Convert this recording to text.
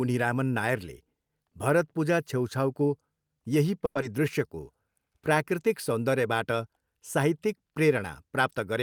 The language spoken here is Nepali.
कुन्हिरामन नायरले भरतपुजा छेउछाउको यही परिदृश्यको प्राकृतिक सौन्दर्यबाट साहित्यिक प्रेरणा प्राप्त